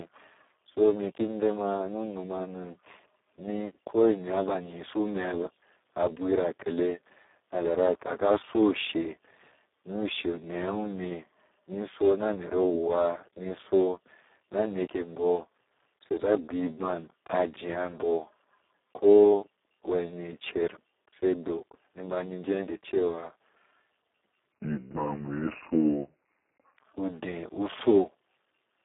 so kin bema mu nom hano konya na nyishi anwira kele na tara taka shuu oshe nu ushe unewi ime ni sho na neke bɔɔ ko wani cerike dok nin bani jɛe de cewa igbam ŋwe isho, udɛɛ usho.